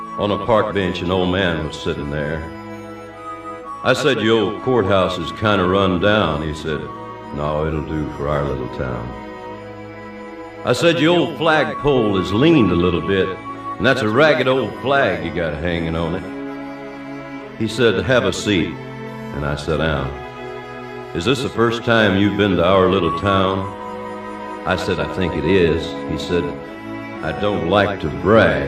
On a park bench, an old man was sitting there. I said, Your old courthouse is kind of run down. He said, No, it'll do for our little town. I said, Your old flagpole is leaned a little bit, and that's a ragged old flag you got hanging on it. He said, Have a seat. And I sat down. Is this the first time you've been to our little town? I said, I think it is. He said, I don't like to brag,